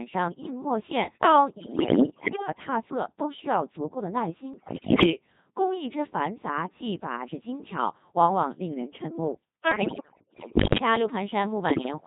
上印墨线，到一页一页的拓色，都需要足够的耐心和细致。工艺之繁杂，技法之精巧，往往令人瞠目。二零一二年，宁夏六盘山木板年